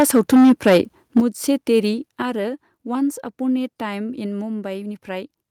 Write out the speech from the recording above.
सावथुननिफ्राय मुझसे तेरी आरो once upon a time in Mumbai निफ्राय